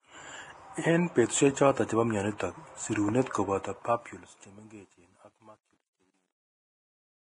En betusiek chata chebo myonitok , sirunet koboto papules chemengech ak macules chebiriren